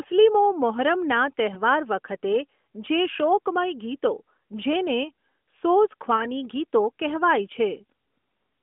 મુસ્લિમો મહોરમના તહેવાર વખતે જે શોકમય ગીતો જેને સોઝખ્વાની ગીતો કહેવાય છે.